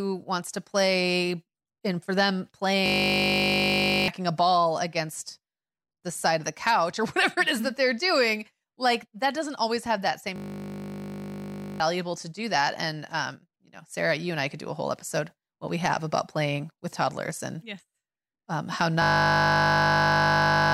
who wants to play and for them playing, smacking a ball against the side of the couch or whatever it is that they're doing. Like that doesn't always have that same valuable to do that. And um, you know, Sarah, you and I could do a whole episode what we have about playing with toddlers and yes. um, how not